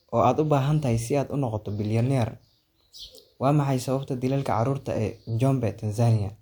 oo aad u baahan tahay si aad u noqoto bilyaneer: Waa maxay sababta dilalka carruurta ee Njombe, Tanzania?